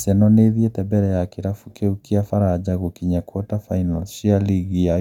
Arsenal nĩithiete mbere ya kirabu kiu kia Faraja gũkinya quater finals cia Ligi ya